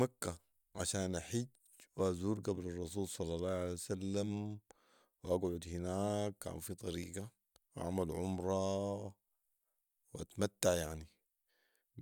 مكه .عشان احج وازور قير الرسول صلي الله عليه وسلم واقعد هناك كان في طريقه واعمل عمره واتمتع يعني